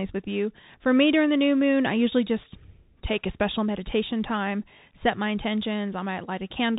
with you. For me, during the new moon, I usually just take a special meditation time, set my intentions. I might light a candle.